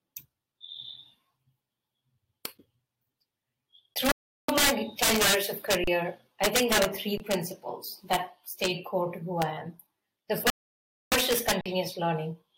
Through my 10 years of career, I think there were three principles that stayed core to who I am. The first is continuous learning.